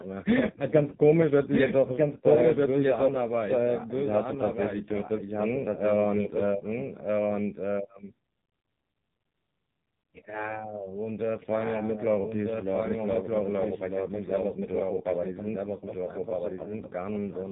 ne? Also, das ist ganz komisch, hört sich jetzt auch äh, böse an, aber ich, ja, ich hasse tatsächlich Touristen. äh, Und äh, ja, und äh, vor allem auch mitteleuropäische Leute, Mittel, Mitteleuropa. Ich meine, ich komme selber aus Mitteleuropa, aber die sind oft einfach